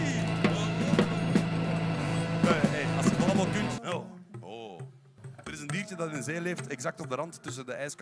Eh, als je het allemaal kunt... Oh. oh. Er is een diertje dat in zee leeft, exact op de rand tussen de ijskoude